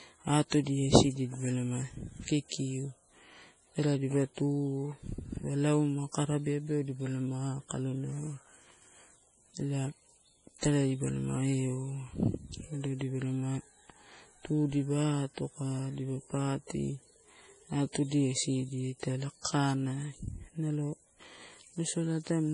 Atudia isidia dipalama kikiu, italai dipa tu dipa lauma kara beabeau elipa lama akao nalo. Ela italai dipalama iou dipa atoka, dipa party, atudia isidia italai kakanai nalo losola taim